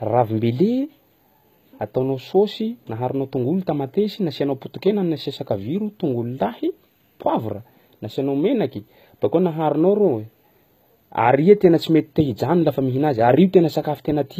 Ravim-bele ataonao saosy, naharonao tongolo, tamatesy, nasianao poti-kena, nasia sakaviro, tongolo lahy, poavra, nasianao menaky bakeo naharonao reo. Ary iha tena tsy mety te hijano lafa mihina azy ary io tena sakafo tena